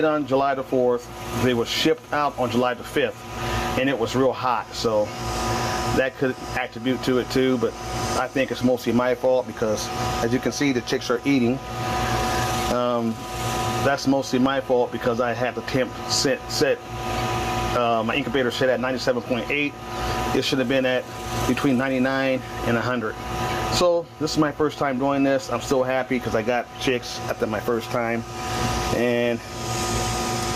on July the fourth, they were shipped out on July the 5th, and it was real hot, so that could attribute to it too. But I think it's mostly my fault because, as you can see, the chicks are eating. Um, that's mostly my fault because I had the temp set. set uh, my incubator set at 97.8. It should have been at between 99 and 100. So this is my first time doing this. I'm still happy because I got chicks after my first time. And